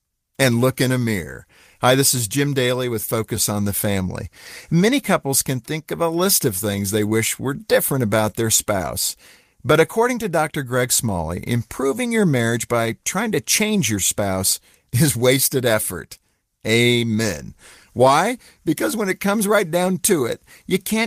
and look in a mirror. Hi, this is Jim Daly with Focus on the Family. Many couples can think of a list of things they wish were different about their spouse. But according to Dr. Greg Smalley, improving your marriage by trying to change your spouse is wasted effort. Amen. Why? Because when it comes right down to it, you can't